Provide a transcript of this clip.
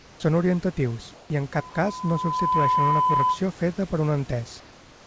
són orientatius, i en cap cas no substitueixen una correcció feta per un entès.